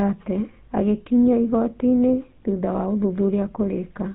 thate agakinyio igotinĩ thutha wa ũthuthuria kũrika